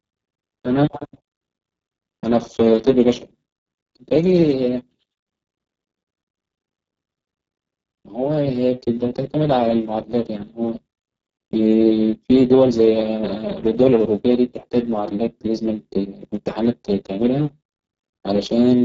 أنا أنا في طب بشري بتهيألي ما هو هي بتبقى بتعتمد على المعادلات يعني هو في في دول زي آه، الدول الأوروبية دي بتحتاج معادلات لازم ت- امتحانات تعملها علشان